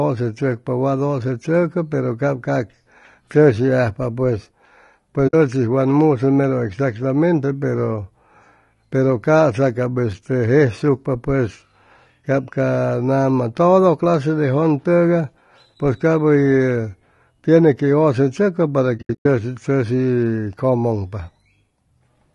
ʉse tzʉcpa wat ʉse chʉcʉ pero cap ca chʉshi ajpa pues ʉchi wan musʉ mero exactamente pero pero ca'sa cap este jesucpa pues ca nama todo clase de jʉntʉgay pues cap hʉy tien quey ʉse tzʉcʉ para quey hʉy chʉshi hʉy cʉmʉŋpa